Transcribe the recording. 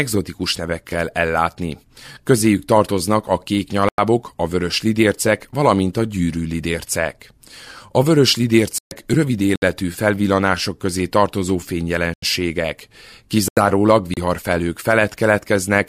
egzotikus nevekkel ellátni. Közéjük tartoznak a kék nyalábok, a vörös lidércek, valamint a gyűrű lidércek. A vörös lidércek rövid életű felvillanások közé tartozó fényjelenségek. Kizárólag viharfelők felett keletkeznek,